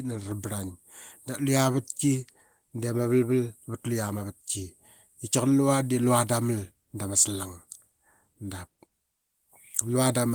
ip nani ra barlang. Da luya ma vatki de ama valvet. D ap lua da